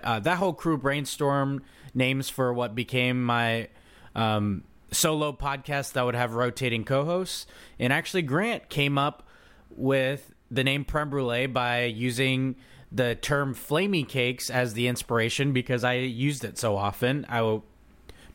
uh, that whole crew brainstormed names for what became my um, solo podcast that would have rotating co hosts. And actually, Grant came up with the name Prem Brulee by using the term flamey cakes as the inspiration because I used it so often. I will,